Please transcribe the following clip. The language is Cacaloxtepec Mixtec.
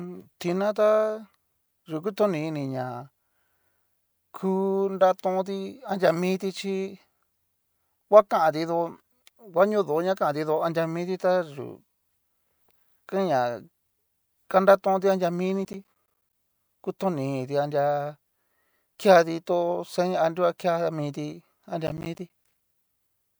Tika yu ta kutoni inina ku nratonti anria miti chí, ngua kanti tu ngua nodo ña kanti tu anria miti ta yu kain ña kanratonti anria miniti kutoni initá anria keati to seña anria kea miti anria mití.